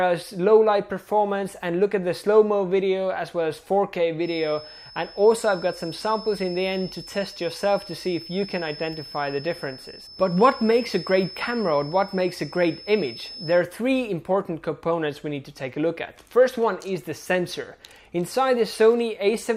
as low light performance and look at the slow-mo video as well as 4K video. And also I've got some samples in the end to test yourself to see if you can identify the differences. But what makes a great camera or what makes a great image? There are three important components we need to take a look at. First one is the sensor. Inside the Sony